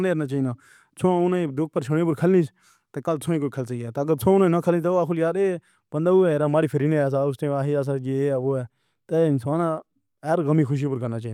نہیں ہونا اُس دکھ تے خالی تو کل کھل سے یا تو نا کھلے اَے بندہ ہو رہا ماری۔ پھر اُسی ہی دی ایہ او ہے تو انسان ہر غمی خوشی تے کرنا چاہیے۔